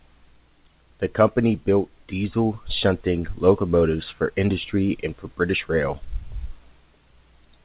The company built diesel shunting locomotives for industry and for British Rail.